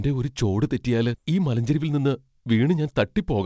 ഒരു ചോട് തെറ്റിയാല്, ഈ മലഞ്ചെരിവിൽ നിന്ന് വീണു ഞാൻ തട്ടിപ്പോകാം.